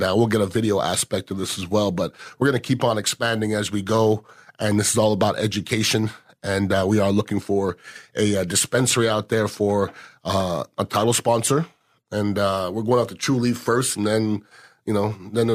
uh, we'll get a video aspect of this as well. But we're going to keep on expanding as we go. And this is all about education. And uh, we are looking for a, a uh, dispensary out there for uh, a title sponsor. And uh, we're going out to Trulieve first and then you know, then there's